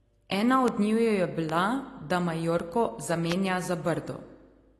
Ena od njiju je bila, da Majorko zamenja za Brdo.